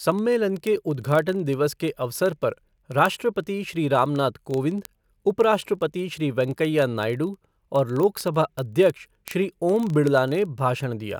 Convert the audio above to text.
सम्मेलन के उद्घाटन दिवस के अवसर पर, राष्ट्रपति श्री रामनाथ कोविंद, उपराष्ट्रपति श्री वेंकैया नायडू और लोकसभा अध्यक्ष श्री ओम बिड़ला ने भाषण दिया।